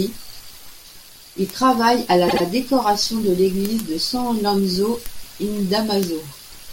il travaille à la décoration de l'église de San Lorenzo in Damaso.